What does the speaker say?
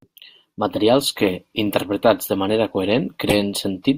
Materials que, interpretats de manera coherent, creen sentit